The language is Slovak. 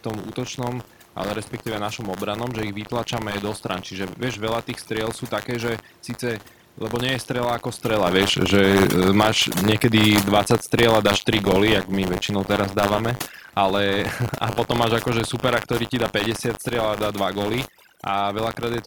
v tom útočnom, ale respektíve našom obranom, že ich vytlačame do stran. Čiže vieš, veľa tých striel sú také, že síce, lebo nie je strela ako strela, vieš, že e, máš niekedy 20 striel a dáš 3 góly, ak my väčšinou teraz dávame, ale a potom máš akože supera, ktorý ti dá 50 striel a dá 2 góly a veľakrát je